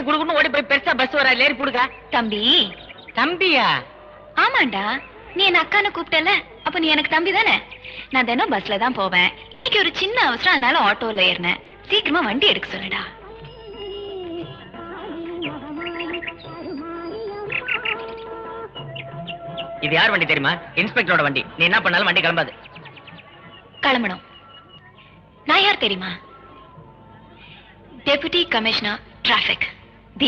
குடுக்குன்னு ஓடி போய் பெருசா பஸ் வராது ஏறி புடுக்கா தம்பி தம்பியா ஆமாண்டா நீ என் அக்கான கூப்பிட்டல அப்ப நீ எனக்கு தம்பி தானே நான் தினம் பஸ்ல தான் போவேன் இன்னைக்கு ஒரு சின்ன அவசரம் அதனால ஆட்டோல ஏறினேன் சீக்கிரமா வண்டி எடுக்க சொல்லுடா இது யார் வண்டி தெரியுமா இன்ஸ்பெக்டரோட வண்டி நீ என்ன பண்ணாலும் வண்டி கிளம்பாது கிளம்பணும் நான் யார் தெரியுமா டெபுட்டி கமிஷனர் டிராபிக்